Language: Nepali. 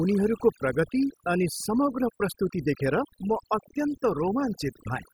उनीहरूको प्रगति अनि समग्र प्रस्तुति देखेर म अत्यन्त रोमाञ्चित भएँ।